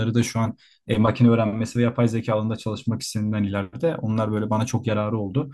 da şu an e, makine öğrenmesi ve yapay zeka alanında çalışmak istediğimden ileride onlar böyle bana çok yararı oldu.